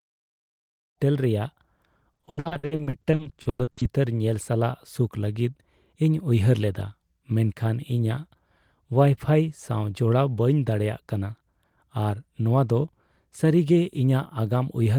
ᱟᱨ ᱤᱧᱟᱹᱜ ᱦᱳᱴᱮᱞ ᱨᱮᱭᱟᱜ ᱚᱲᱟᱜ ᱨᱮ ᱢᱤᱫᱴᱟᱝ ᱪᱚᱞᱚᱛ ᱪᱤᱛᱟᱹᱨ ᱧᱮᱞ ᱥᱟᱞᱟᱜ ᱥᱩᱠ ᱞᱟᱹᱜᱤᱫ ᱤᱧ ᱩᱭᱦᱟᱹᱨ ᱞᱮᱫᱟ, ᱢᱮᱱᱠᱷᱟᱱ ᱤᱧ ᱳᱣᱟᱭᱯᱷᱟᱭ ᱥᱟᱶ ᱡᱚᱲᱟᱣ ᱵᱟᱹᱧ ᱫᱟᱲᱮᱹᱭᱟᱜ ᱠᱟᱱᱟ, ᱟᱨ ᱱᱚᱣᱟ ᱫᱚ ᱥᱟᱹᱨᱤᱜᱮ ᱤᱧᱟᱹᱜ ᱟᱜᱟᱢ ᱩᱭᱦᱟᱹᱨ